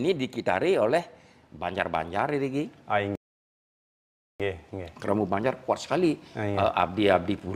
ini dikitari oleh Banjar-banjar ini ki. Ah, nggih, nggih. Keramu Banjar kuat sekali. Ah, uh, abdi abdi puria